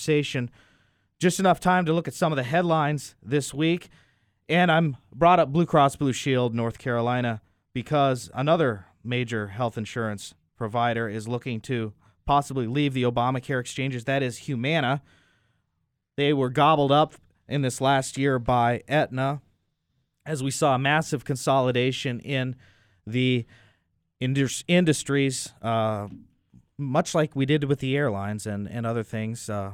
conversation. Just enough time to look at some of the headlines this week. And I'm brought up Blue Cross Blue Shield North Carolina because another major health insurance provider is looking to possibly leave the Obamacare exchanges. That is Humana. They were gobbled up in this last year by Aetna, as we saw massive consolidation in the industries, uh, much like we did with the airlines and, and other things uh,